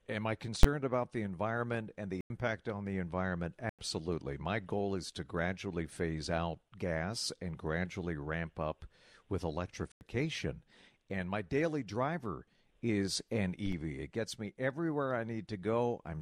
Am I concerned about the environment and the impact on the environment? Absolutely. My goal is to gradually phase out gas and gradually ramp up with electrification. And my daily driver is an EV. It gets me everywhere I need to go. I'm